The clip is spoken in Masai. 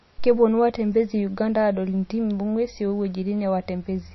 Kepuonu watembezi Uganda aadol ntimi oo ng'uesi oo wuejitin e watembezi